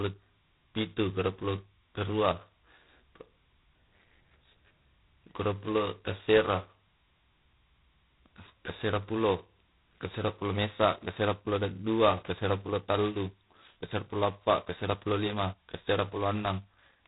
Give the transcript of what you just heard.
pulona pitu, arua pulona karua, arua pulona kasera, kaserapulona, asera pulona mesa, asera pulona dua, asera pulona